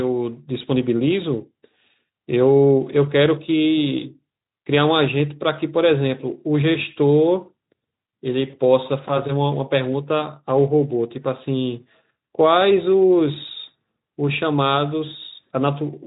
eu disponibilizo Eu, eu quero que criar um agente para que, por exemplo, o gestor ele possa fazer uma, uma pergunta ao robô, tipo assim, quais os, os chamados, a natu,